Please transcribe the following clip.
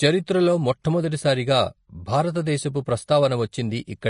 చరిత్రలో మొట్టమొదటి సారిగా భారతదేశపు ప్రస్తావన వచ్చింది ఇక్కడే.